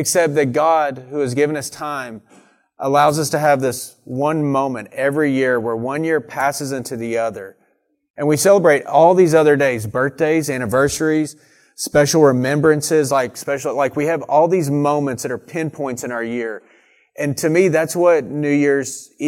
Except that God, who has given us time, allows us to have this one moment every year where one year passes into the other. And we celebrate all these other days birthdays, anniversaries, special remembrances, like special, like we have all these moments that are pinpoints in our year. And to me, that's what New Year's Eve